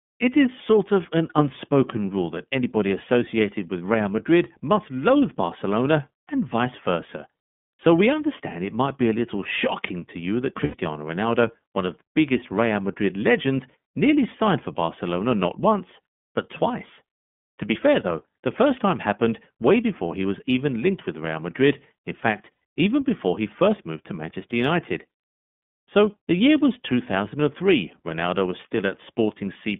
It is sort of an unspoken rule that anybody associated with Real Madrid must loathe Barcelona and vice versa. So we understand it might be a little shocking to you that Cristiano Ronaldo, one of the biggest Real Madrid legends, nearly signed for Barcelona not once, but twice. To be fair though, the first time happened way before he was even linked with Real Madrid, in fact, even before he first moved to Manchester United. So the year was 2003. Ronaldo was still at Sporting